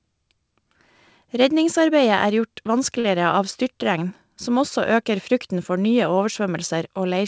Redningsarbeidet er gjort vanskeligere av styrtregn , som også øker frykten for nye oversvømmelser og